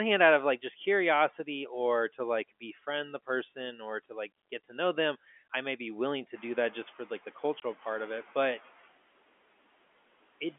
hand, out of like just curiosity or to like befriend the person or to like get to know them, I may be willing to do that just for like the cultural part of it. But it